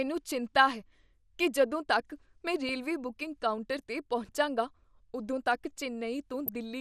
ਮੈਨੂੰ ਚਿੰਤਾ ਹੈ ਕੀ ਜਦੋਂ ਤੱਕ ਮੈਂ ਰੇਲਵੇ ਬੁਕਿੰਗ ਕਾਊਂਟਰ 'ਤੇ ਪਹੁੰਚਾਂਗਾ, ਉਦੋਂ ਤੱਕ ਚੇਨੱਈ ਤੋਂ ਦਿੱਲੀ